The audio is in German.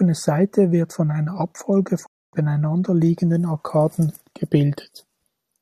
Seite wird von einer Abfolge von nebeneinander liegenden Arkaden gebildet.